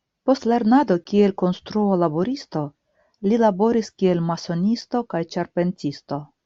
Post lernado kiel konstruo-laboristo, li laboris kiel masonisto kaj ĉarpentisto.